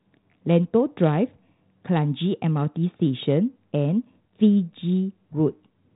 Lentor Drive Kranji M R T Station and Fiji Road